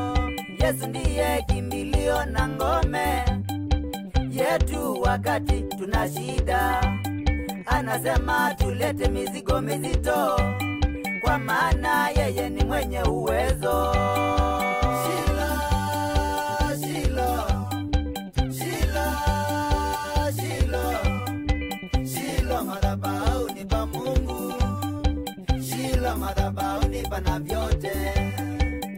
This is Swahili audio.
Yesu ndiye kimbilio na ngome yetu wakati tuna shida, anasema tulete mizigo mizito kwa maana yeye ni mwenye uwezo. Shila, Shila, Shila, Shila, Shila, madhabahu ni pa Mungu, Shila, madhabahu ni vyote,